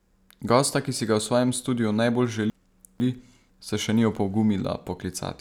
Gosta, ki si ga v svojem studiu najbolj želi, se še ni opogumila poklicati.